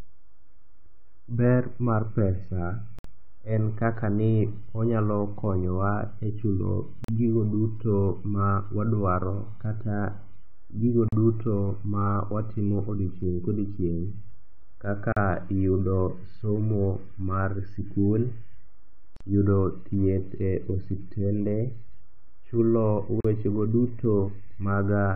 Ber mar pesa en kaka ni onyalo konyowa e chulo gigo duto ma wadwaro kata gigo duto ma watimo odiechieng' kodiechieng' kaka yudo somo mar sikul, yudo thieth e osiptende, chulo wechego duto mag